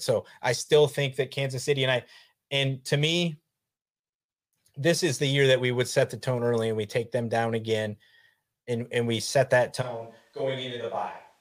So I still think that Kansas City and I, and to me, this is the year that we would set the tone early and we take them down again, and and we set that tone going into the bye.